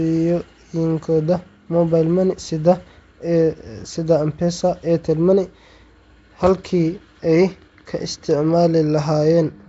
saacoyinkooda mobile money sida M-Pesa, Airtel Money, iwm halkii ay ka isticmaali lahaayeen